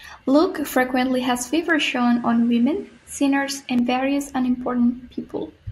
Luke frequently has favor shown on women, sinners, and various "unimportant" people.